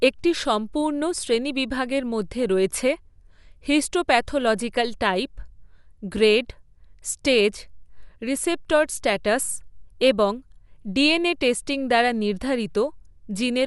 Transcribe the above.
একটি সম্পূর্ণ শ্রেণীবিভাগের মধ্যে রয়েছে histopathological type, grade, stage, receptor status এবং ডিএনএ টেস্টিং দ্বারা নির্ধারিত জিনের